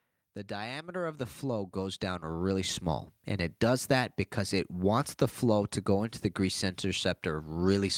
the diameter of the flow goes down really small. And it does that because it wants the flow to go into the grease interceptor really